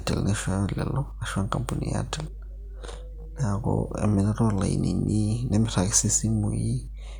airtel naishooyo lelo aisho enkampuni e airtel neeku emirata olainini nemirr ake sii isimui